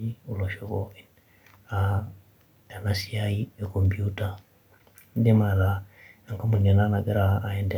olosho pookin aa ena siai e komputa. Iidim ataa enkampuni ena nagira aendelea